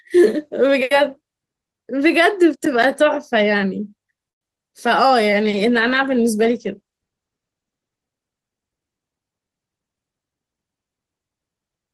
بجد بجد بتبقى تحفه يعني فاه يعني النعناع بالنسبه لي كده